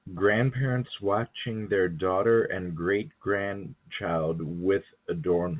Grandparents watching their daughter and great grandchild with adornment.